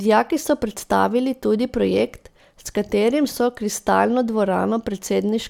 Dijaki so predstavili tudi projekt, s katerim so kristalno dvorano predsedniške